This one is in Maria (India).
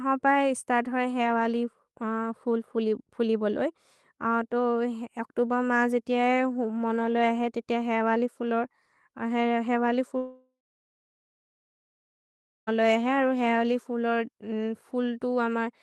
होत् पए, स्तर्त् होइ हेबलि फुल्, फुलि, फुलि बोलोए। तो ओक्तुबो मा जेति अए, मन लोए अए, तेति अए हेबलि फुलर्, हेबलि लोए अए हे, अरु हेबलि फुलर्, फुल् तु अम